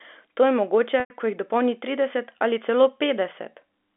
To je mogoče, ko jih dopolni trideset ali celo petdeset.